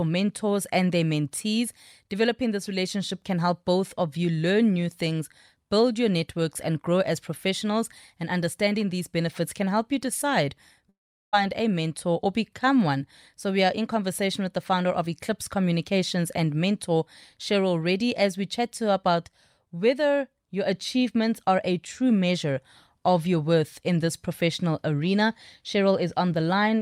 mentors and their mentees. Developing this relationship can help both of you learn new things. Build your networks and grow as professionals, and understanding these benefits can help you decide find a mentor or become one. So, we are in conversation with the founder of Eclipse Communications and mentor, Cheryl Reddy, as we chat to her about whether your achievements are a true measure of your worth in this professional arena. Cheryl is on the line.